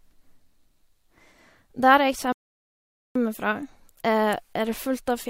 Der jeg kjeme fra er det fullt av